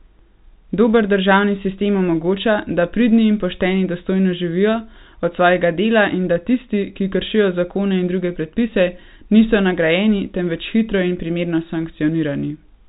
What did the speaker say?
Dober državni sistem omogoča, da pridni in pošteni dostojno živijo od svojega dela in da tisti, ki kršijo zakone in druge predpise, niso nagrajeni, temveč hitro in primerno sankcionirani.